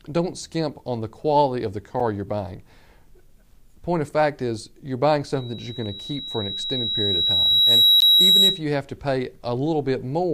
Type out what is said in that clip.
don't skimp on the quality of the car you're buying. Point of fact is, you're buying something that you're going to keep for an extended period of time. And even if you have to pay a little bit more